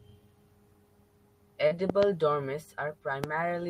Edible dormice are primarily